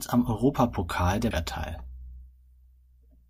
am Europapokal der teil.